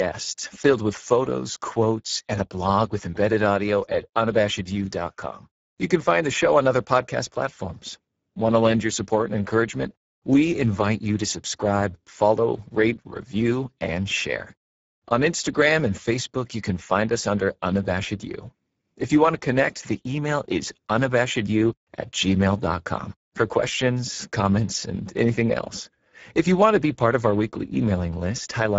guest, filled with photos, quotes, and a blog with embedded audio at unabashedyou.com. You can find the show on other podcast platforms. Want to lend your support and encouragement? We invite you to subscribe, follow, rate, review, and share. On Instagram and Facebook, you can find us under Unabashed You. If you want to connect, the email is unabashedyou at gmail.com for questions, comments, and anything else. If you want to be part of our weekly emailing list highlighting